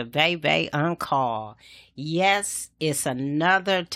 Bebe on Call. Yes, it's another